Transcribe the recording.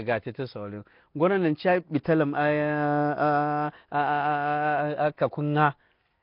wa kya:t vəŋ. Ngirwon ɗaŋ ca: ɓitaləm a kab-kə ŋa:,